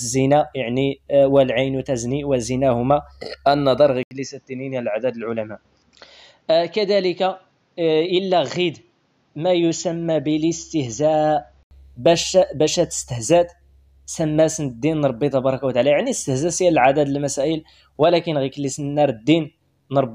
الزنا يعني آه، والعين تزني والزنا هما النظر غير كليسة ستنين العدد العلماء آه، كذلك الا غيد ما يسمى بالاستهزاء باش باش تستهزات سماس الدين ربي تبارك وتعالى يعني استهزا العدد المسائل ولكن غير كلي سنار الدين نربي